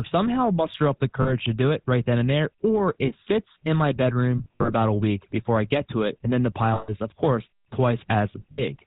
somehow muster up the courage to do it right then and there, or it sits in my bedroom for about a week before I get to it. And then the pile is, of course, twice as big.